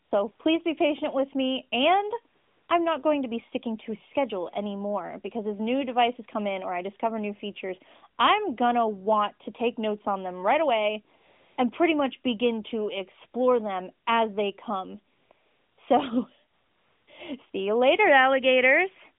so please be patient with me and I'm not going to be sticking to a schedule anymore because as new devices come in or I discover new features, I'm gonna want to take notes on them right away and pretty much begin to explore them as they come. So, see you later, alligators!